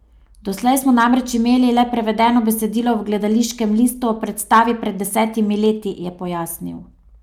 Doslej smo namreč imeli le prevedeno besedilo v gledališkem listu ob predstavi pred desetimi leti, je pojasnil.